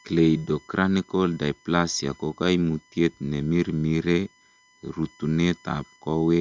Cleidocranial dysplasia ko koimutiet neimirmire rutunetab kowek